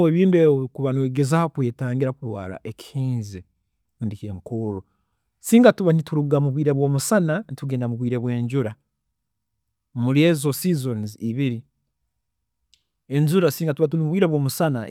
obwiire obumu obu okuba nogezaho kwetangira kurwara ekihiinzi rundi ki enkoorro, singa tuba nituruga mubwiire bwomusana nitugenda mubwiire bwenjura, muri ezo seasons ibiri, enjura singa tuba turi mubwiire bwomusana